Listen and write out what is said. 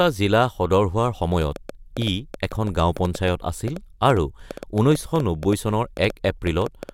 জিলা সদৰ হোৱাৰ সময়ত ই এখন গাওঁ পঞ্চায়ত আছিল আৰু ১৯৯০ চনৰ ১ এপ্ৰিলত